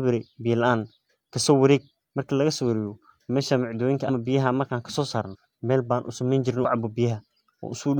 laan